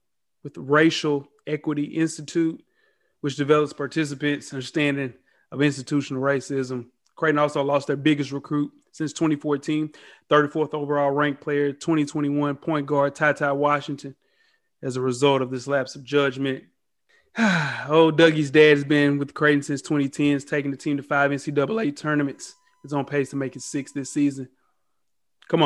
with the Racial Equity Institute, which develops participants' understanding of institutional racism. Creighton also lost their biggest recruit since 2014, 34th overall ranked player, 2021 point guard Ty Ty Washington, as a result of this lapse of judgment Old Dougie's dad's been with Creighton since 2010. Is taking the team to five NCAA tournaments. He's on pace to make it six this season. Come